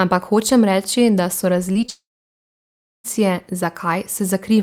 ampak hočem reči, da so različne pozicije zakaj se